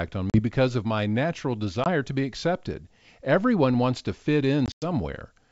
on me because of my natural desire to be accepted. Everyone wants to fit in somewhere.